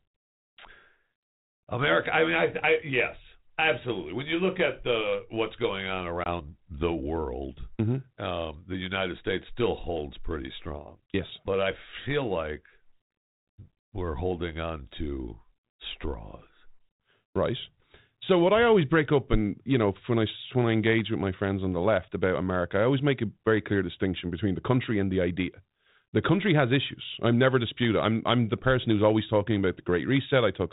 America, I mean, I, I yes, Absolutely. When you look at the what's going on around the world, mm-hmm. um, the United States still holds pretty strong. Yes, but I feel like we're holding on to straws. Right. So what I always break up and you know when I when I engage with my friends on the left about America, I always make a very clear distinction between the country and the idea the country has issues. I'm never disputed. I'm I'm the person who's always talking about the Great Reset. I talk